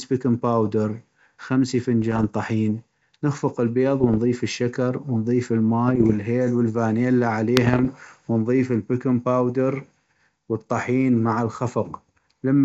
بكن باودر ، خمسي فنجان طحين ، نخفق البيض ونضيف الشكر ، ونضيف الماي والهيل والفانيلا عليهم ، ونضيف البكن باودر والطحين مع الخفق لما